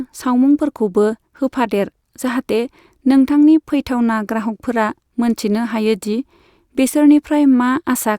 सावमुंफोरखौबो होफादेर जाहाते नोंथांनि फैथावना ग्राहकफोरा मोनथिनो हायोदि बेसोरनिफ्राय मा आसा